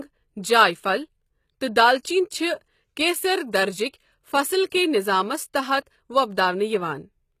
جاے پَھل، تہٕ دالچیٖن چھِ کیثر درجے کی فصل کے نظامَس تحت وۄپداونہٕ یِوان۔